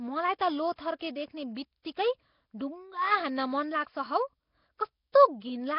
मलाई त लोथर्के देख्ने बित्तिकै ढुङ्गा हान्न मनलाग्छ हौ। कस्तो घिनलाग्दो